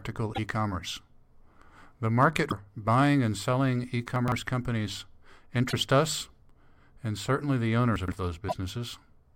Practical E-Commerce. The market for buying and selling e-commerce companies interests us and certainly the owners of those businesses.